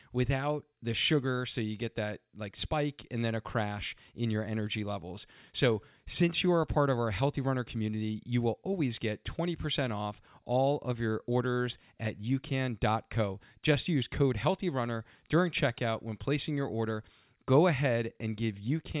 without the sugar so you get that like spike and then a crash in your energy levels. So, since you are a part of our Healthy Runner community, you will always get 20% off all of your orders at ucan.co. Just use code Healthy Runner during checkout when placing your order. Go ahead and give UCAN's